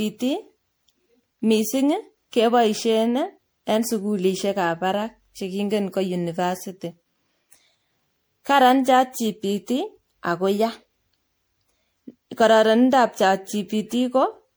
keboisien en sukulisiekab barak chekingen ko university. Karan chatgtp ako ya, kororindab chatgtp